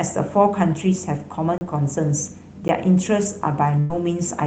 as the four countries have common concerns their interest are by no means